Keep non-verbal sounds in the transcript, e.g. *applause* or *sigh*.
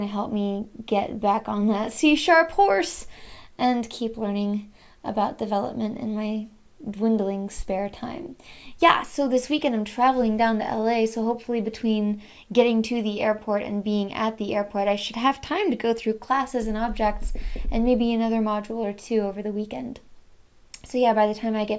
to help me get back on that C-sharp *laughs* horse and keep learning about development in my dwindling spare time. Yeah, so this weekend I'm traveling down to LA, so hopefully between getting to the airport and being at the airport, I should have time to go through classes and objects and maybe another module or two over the weekend. So yeah, by the time I get